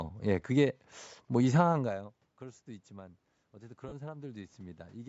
예, 그게 뭐 이상한가요? 그럴 수도 있지만, 어쨌든 그런 사람들도 있습니다. 이게